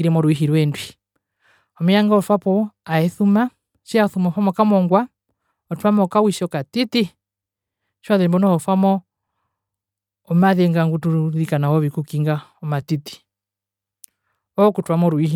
mo oruihi rwoye ndwi. Omeva ngo otwapo ayesuma tjiyasuma otwamo okamongwa otwamo okautji okatiti tjazumba noho otwamo omaze nga ngutuzika nawo nawo ovikuki nga omatiti ookutwamo oruihi